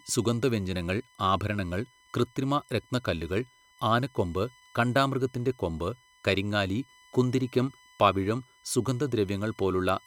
സുഗന്ധവ്യഞ്ജനങ്ങൾ, ആഭരണങ്ങൾ, കൃത്രിമരത്നക്കല്ലുകൾ, ആനക്കൊമ്പ്, കാണ്ടാമൃഗത്തിൻ്റെ കൊമ്പ്, കരിങ്ങാലി, കുന്തിരിക്കം, പവിഴം, സുഗന്ധദ്രവ്യങ്ങൾ പോലുള്ള